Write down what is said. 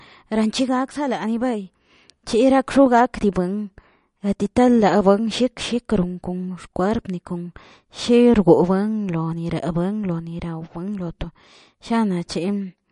ranchigak sala ni bay chirakxo gak buen atitala buenshin shikaron kon xkwerp ni kon sherbobuen bonirabuen nirabuen loto shana che